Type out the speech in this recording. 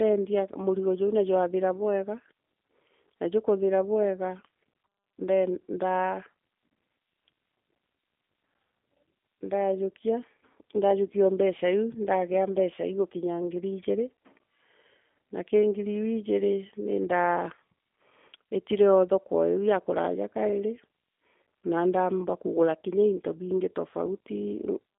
ndendia muringo jo una jwathira bwega na jukuthira bwega, ndaa, ndakujia o mbeca iiu ndegea mbeca igukinya ngiri ijirii na ki ngirii iu ijirii ni nda itire thoko oo io kuraja kairi, na ndomba inya kugura into bingi tofauti